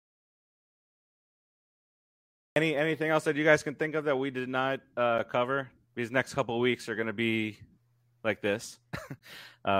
any anything else that you guys can think of that we did not uh, cover? These next couple weeks are going to be like this.